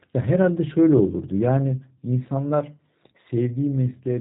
ya herhalde şöyle olurdu yani insanlar sevdiği mesleğe